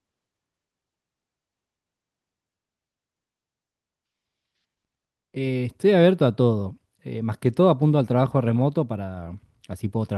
Eh, estoy abierto a todo. Eh, más que todo apunto al trabajo remoto para, así puedo